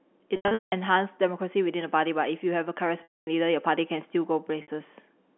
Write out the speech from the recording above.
it doesn't enhance democracy within the party but if you have a charismatic leader your party can still go places